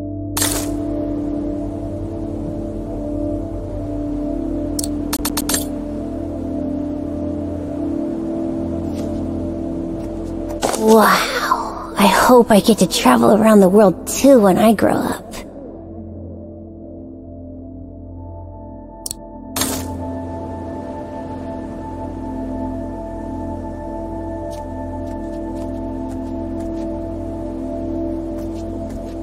hope I get to travel around the world too when I grow up.